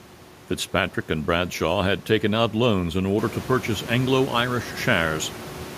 FitzPatrick and Bradshaw had taken out loans in order to purchase Anglo Irish shares.